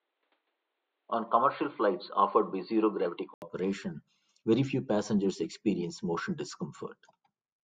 On commercial flights offered by Zero Gravity Corporation, very few passengers experience motion discomfort.